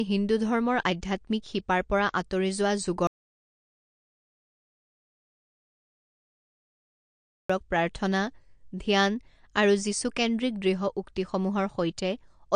হিন্দু ধৰ্মৰ আধ্যাত্মিক শিপাৰ পৰা আঁতৰি যোৱা যোগৰ দিশবোৰক প্ৰাৰ্থনা, ধ্যান আৰু যীচুকেন্দ্ৰিক দৃঢ় উক্তিসমূহৰ সৈতে